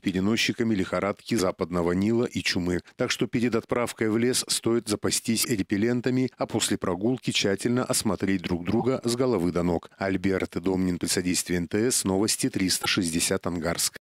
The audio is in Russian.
переносчиками лихорадки западного Нила и чумы. Так что перед отправкой в лес стоит запастись репеллентами, а после прогулки тщательно осмотреть друг друга с головы до ног. Альберт Домнин при содействии НТС, новости 360 Ангарск.